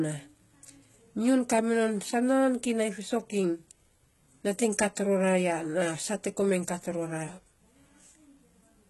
naa. Nyiun kaminon saanan fiisok ainy, nating kat rora ya na saa te komainy kat rora.